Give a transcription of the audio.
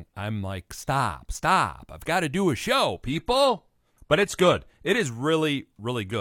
I'm like, stop, stop. I've got to do a show, people. But it's good. It is really, really good.